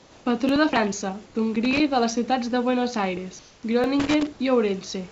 Patró de França, d'Hongria i de les ciutats de Buenos Aires, Groningen i Ourense.